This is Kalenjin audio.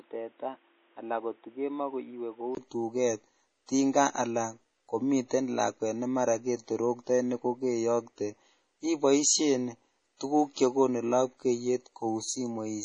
teta alaa kotikemoe iwee kouu tuket, tinga alaan komiten lakwet neketoroktoi nekokeyokte iboishen tukuk chekonu lobkeyet kou simoishek,